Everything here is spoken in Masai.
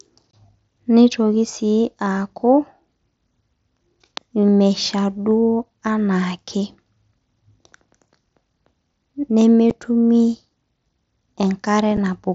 nitoki sii aaku meshabu enaa ake nemetumi enkare